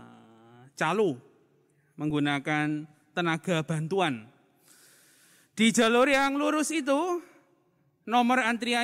uh, calo, menggunakan tenaga bantuan. Di jalur yang lurus itu nomor antriannya